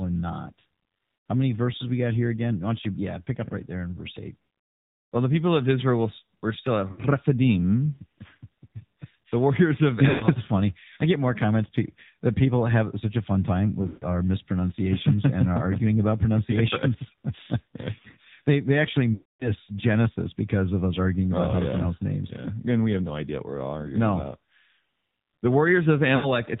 or not. How many verses we got here again? Why don't you, yeah, pick up right there in verse 8. Well, the people of Israel were still at Rephidim. the warriors of you funny. I get more comments pe- that people have such a fun time with our mispronunciations and are arguing about pronunciations. Yeah, right. right. they they actually miss Genesis because of us arguing about oh, how yeah. to pronounce names. Yeah. And we have no idea what we're arguing no. about. The warriors of Amalek